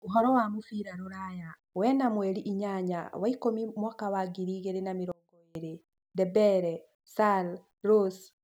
Ũhoro wa mũbira rũraya wena mweri inyanya wa ikũmi mwaka wa ngiri igĩrĩ na mĩrongo ĩĩrĩ: Dembele, Sarr, Rose,